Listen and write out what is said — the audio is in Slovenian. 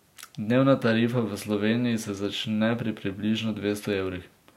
Dnevna tarifa v Sloveniji se začne pri približno dvesto evrih.